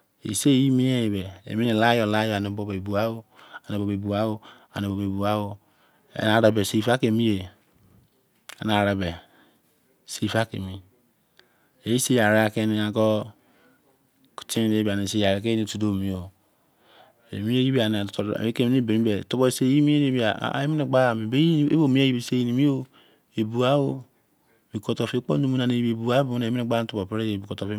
sei ani ke eni go fa kumo